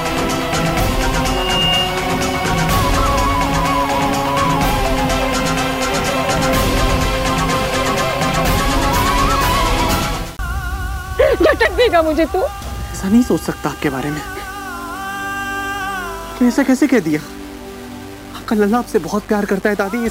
देगा मुझे तू ऐसा नहीं सोच सकता आपके बारे में आपने ऐसा कैसे कह दिया अंकल लल्ला आपसे बहुत प्यार करता है दादी